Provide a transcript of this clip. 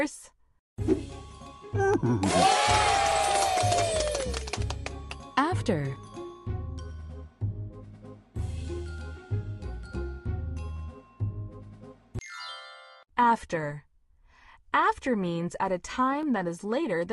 horse. After. After. After means at a time that is later than